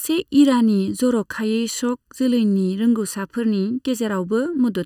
ईरानी, जर'खायै शक, जोलैनि रोंगौसाफोरनि गेजेरावबो